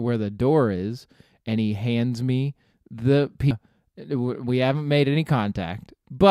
where the door is and he hands me the pizza. We haven't made any contact,